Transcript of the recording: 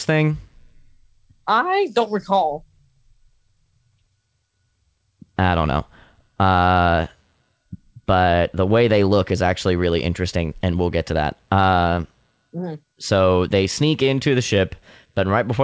thing. I don't recall. I don't know. Uh, but the way they look is actually really interesting, and we'll get to that. Uh, mm-hmm. So they sneak into the ship, but right before